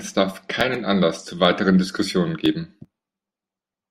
darf keinen Anlass zu weiteren Diskussionen geben.